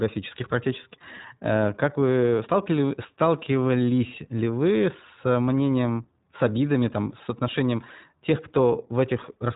автобиографических практически. Э, как вы сталкивали, сталкивались ли вы с мнением, с обидами, там, с отношением тех, кто в этих